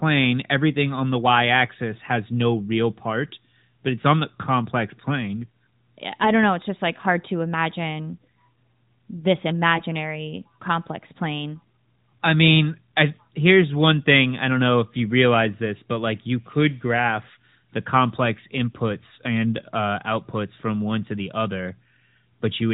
plane, everything on the y axis has no real part, but it's on the complex plane. I don't know. It's just like hard to imagine this imaginary complex plane. I mean, I, here's one thing. I don't know if you realize this, but like you could graph the complex inputs and uh, outputs from one to the other, but you would